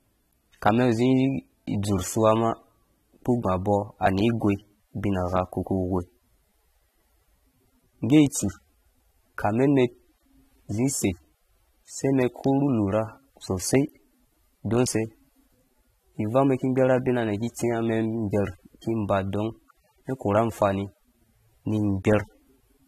kame ngo zĩ idzur suwa ma kau gu abɔɔ ani goi ubin gha kpu kuwe ngge itsu kame mɛnzi sei sai mɛn korhu lura sosei on se ivangmɛn ki gbɛr abinamɛ ki tsia mɛn gbɛr kimba don mɛn korha amfani ni gber